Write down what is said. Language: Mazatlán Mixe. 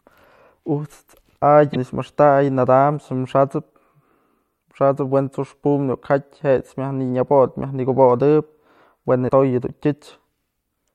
Ujt's ay nëkxë maxtay, nadamchë xat'sëp, xat'sëp we'en t'suxkë pumnë iuk jatyë jet's myaj nëdyë bod myaj nëkubodëp we'en toy dun tyëch.